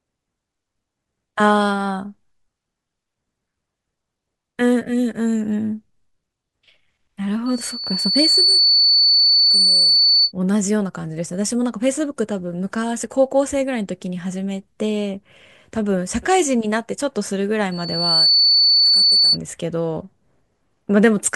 ああ。うんうんうんうん。なるほど。そっか。そう、Facebook クも同じような感じでした。私もなんか Facebook 多分昔高校生ぐらいの時に始めて、多分社会人になってちょっとするぐらいまでは使ってたんですけど、まあでも使